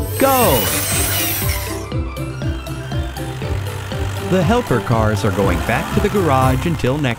go! The helper cars are going back to the garage until next